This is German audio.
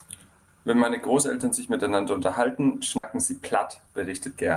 Wenn meine Großeltern sich miteinander unterhalten, schnacken sie platt, berichtet